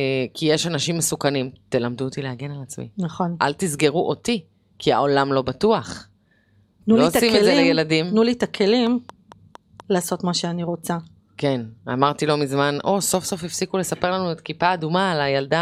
כי יש אנשים מסוכנים. תלמדו אותי להגן על עצמי. נכון. אל תסגרו אותי, כי העולם לא בטוח. תנו לא עושים את זה לילדים. תנו לי את הכלים לעשות מה שאני רוצה. כן, אמרתי לא מזמן, או, סוף סוף הפסיקו לספר לנו את כיפה אדומה על הילדה